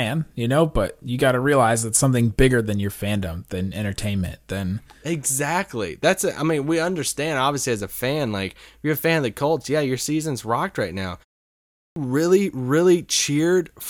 fan, you know, but you got to realize that something bigger than your fandom, than entertainment, than Exactly. That's it. I mean, we understand obviously as a fan like if you're a fan of the Colts, yeah, your season's rocked right now. really really cheered